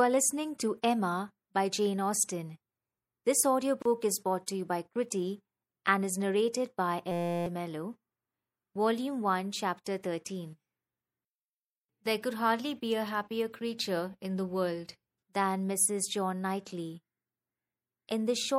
are listening to Emma by Jane Austen. This audiobook is brought to you by Kriti and is narrated by DeMello, Volume 1, Chapter 13. There could hardly be a happier creature in the world than Mrs. John Knightley. In this short